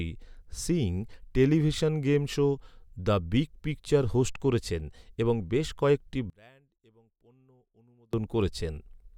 Singh television game show, the big picture host করেছেন এবং বেশ কয়েকটি ব্র্যান্ড এবং পণ্য অনুমোদন করেছেন।